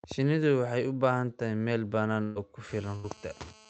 Shinnidu waxay u baahan tahay meel bannaan oo ku filan rugta.